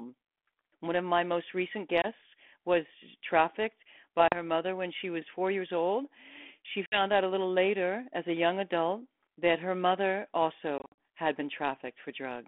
one of my most recent guests was trafficked by her mother when she was four years old. She found out a little later, as a young adult, that her mother also had been trafficked for drugs.